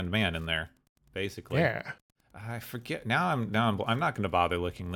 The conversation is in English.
man in there, basically. Yeah. I forget now. I'm now I'm, I'm not going to bother looking